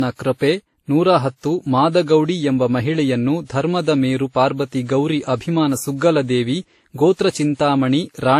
ಕೃಪೇ ನೂರಹತ್ತು ಮಾದಗೌಡಿ ಎಂಬ ಮಹಿಳೆಯನ್ನು ಧರ್ಮದ ಮೇರು ಪಾರ್ಬತಿ ಗೌರಿ ಅಭಿಮಾನ ಸುಗ್ಗಲದೇವಿ ಗೋತ್ರಚಿಂತಾಮಣಿ